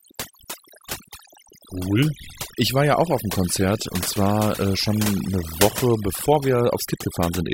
Cool. Ich war ja auch auf dem Konzert und zwar äh, schon eine Woche bevor wir aufs Kit gefahren sind,